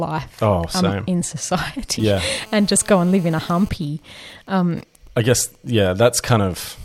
life oh, um, in society yeah. and just go and live in a humpy. Um, I guess, yeah, that's kind of,